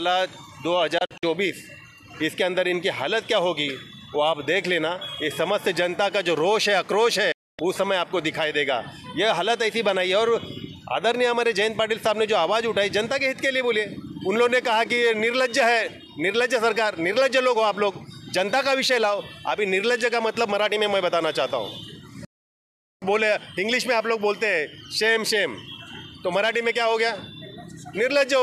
2024 इसके अंदर इनकी हालत क्या होगी वो आप देख लेना इस समस्त जनता का जो रोष है आक्रोश है उस समय आपको दिखाई देगा यह हालत ऐसी बनाई है और आदरणीय हमारे जयंत पाटिल साहब ने जो आवाज़ उठाई जनता के हित के लिए बोले उन लोगों ने कहा कि ये निर्लज है निर्लज सरकार निर्लज लोग हो आप लोग जनता का विषय लाओ अभी निर्लज का मतलब मराठी में मैं बताना चाहता हूँ बोले इंग्लिश में आप लोग बोलते हैं शेम शेम तो मराठी में क्या हो गया निर्लज हो